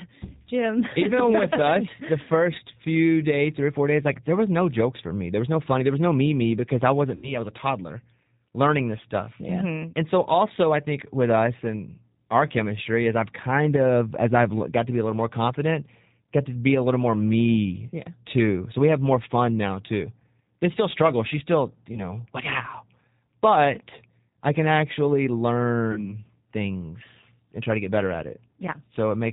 Even with us, the first few days, three or four days, like there was no jokes for me. There was no funny. There was no me, me because I wasn't I was a toddler learning this stuff. Yeah. Mm-hmm. And so also I think with us and our chemistry as I've kind of as I've got to be a little more confident, got to be a little more me yeah. too. So we have more fun now too. They still struggle. She's still, you know, like ow. But I can actually learn things and try to get better at it. Yeah. So it makes